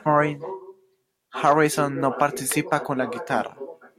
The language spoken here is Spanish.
Submarine", Harrison no participa con la guitarra.